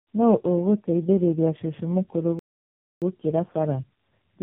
No ũgũteithĩrĩria cũcũ mũkũrũ gũkĩra bara?